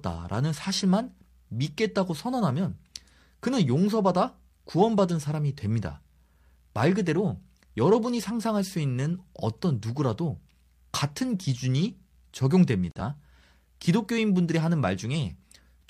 죽었다라는 사실만 믿겠다고 선언하면 그는 용서받아 구원받은 사람이 됩니다. 말 그대로 여러분이 상상할 수 있는 어떤 누구라도 같은 기준이 적용됩니다. 기독교인 분들이 하는 말 중에